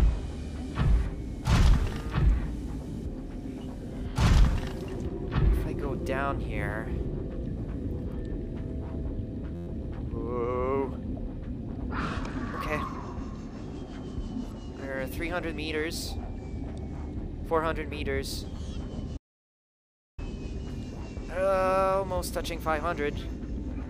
If I go down here... 300 meters. 400 meters. almost touching 500.